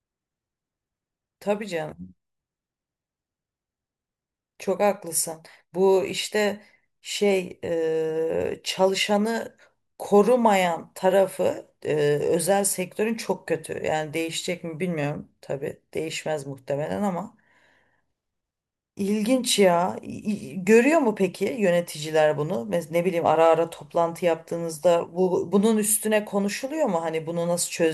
Tabii canım. Çok haklısın. Bu işte şey e, çalışanı korumayan tarafı e, özel sektörün çok kötü. Yani değişecek mi bilmiyorum. Tabii değişmez muhtemelen ama ilginç ya. İ- i- Görüyor mu peki yöneticiler bunu? Mes ne bileyim ara ara toplantı yaptığınızda bu bunun üstüne konuşuluyor mu? Hani bunu nasıl